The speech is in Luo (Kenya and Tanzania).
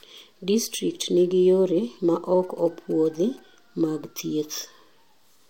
Distrikt nigi yore ma ok opuodhi mag thieht,.